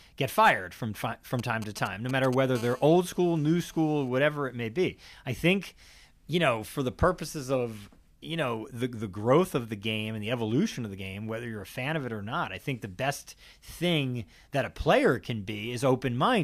get fired from from time to time no matter whether they're old school new school whatever it may be i think you know for the purposes of you know the the growth of the game and the evolution of the game whether you're a fan of it or not i think the best thing that a player can be is open